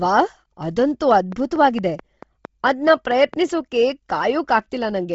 ವಾಹ್, ಅದಂತೂ ಅದ್ಭುತ್ವಾಗಿದೆ! ಅದ್ನ ಪ್ರಯತ್ನಿಸೋಕೆ ಕಾಯೋಕಾಗ್ತಿಲ್ಲ ನಂಗೆ!